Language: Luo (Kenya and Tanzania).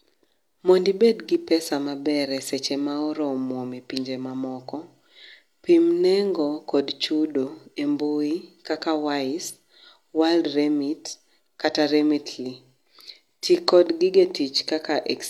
Mondi bed gi pesa maber seche ma oro omuom e pinje mamoko. Pim nengo kod chudo e mbui kaka wise, world remitt kata remitly. Tii kod gige tich kaka